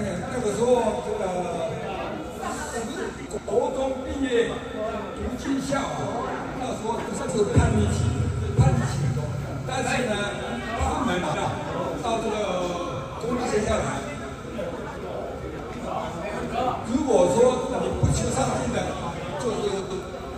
那个时候这个国中毕业读军校，那时候正是叛逆期，叛逆期多。但是呢，他们啊，到这个公立学校来，如果说你不求上进的，就是